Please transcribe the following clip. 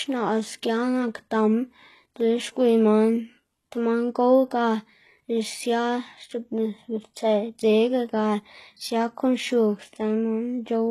xnaꞌs gia nak dam dele xwiy man ti man gow, ga lëꞌ sia xc̲h̲oꞌbnis ver tsëw dzeꞌga ga sia kon xog sdzën man c̲h̲owl.